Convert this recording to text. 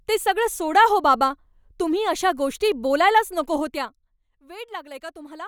ते सगळं सोडा हो, बाबा. तुम्ही अशा गोष्टी बोलायलाच नको होत्या. वेड लागलंय का तुम्हाला?